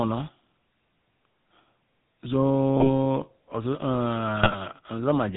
monoh zu [eh eh eh] nzuke ajah